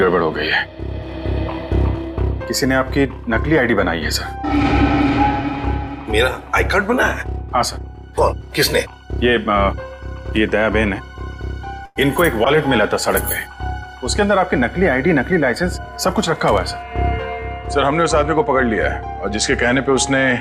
गड़बड़ हो गई है किसी ने आपकी नकली आईडी बनाई है सर मेरा आई कार्ड बनाया है हाँ सर कौन किसने ये ये दया बहन है इनको एक वॉलेट मिला था सड़क पे उसके अंदर आपकी नकली आईडी नकली लाइसेंस सब कुछ रखा हुआ है सर सर हमने उस आदमी को पकड़ लिया है और जिसके कहने पे उसने